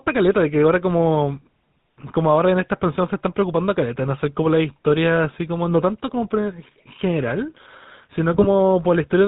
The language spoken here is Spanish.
gusta caleta, de que ahora como como ahora en esta expansión se están preocupando caleta en hacer como la historia así como no tanto como pre- general, sino como por la historia